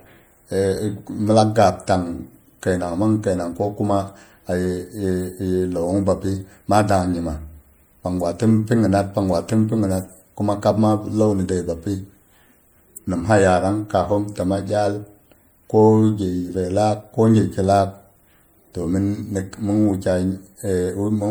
min lak gab taang kai nang mang kai nang ko kuma aye ye lawong bapi ma dang nyimma pang gwa tin pi nyinai pang gwa pi nyimat kuma kab ma lau dei bapi. Nimha yarang kaahom timnea lyal ko ge yibai lak ge ki lak to min ni min ni